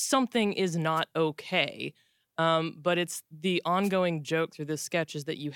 something is not okay. Um, but it's the ongoing joke through this sketch is that you